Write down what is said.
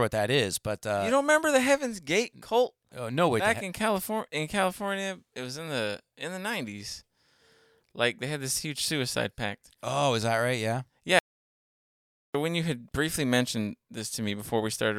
what that is, but uh you don't remember the Heaven's Gate cult? Oh no! Way back ha- in California, in California, it was in the in the nineties. Like they had this huge suicide pact. Oh, is that right? Yeah. Yeah. when you had briefly mentioned this to me before we started